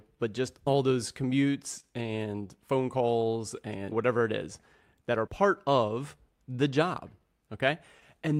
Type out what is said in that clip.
but just all those commutes and phone calls and whatever it is that are part of the job. Okay. And